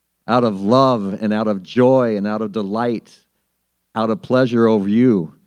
out of love and out of joy and out of delight, out of pleasure over you.